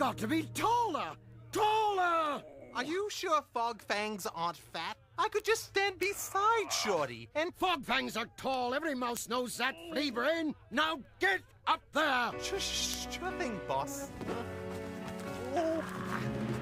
got to be taller! Taller! Are you sure Fog Fangs aren't fat? I could just stand beside Shorty and. Fog Fangs are tall. Every mouse knows that, flea brain. Now get up there! Shh, nothing, boss.